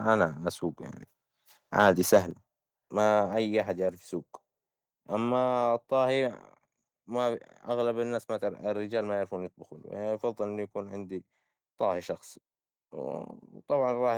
أنا اسوق يعني عادي سهلة، ما أي احد يعرف يسوق، أما الطاهي يعني ماي- أغلب الناس ما تعر- الرجال ما يعرفون يطبخون، يفظل إنه يكون عندي طاهي شخصي، و طبعاً راح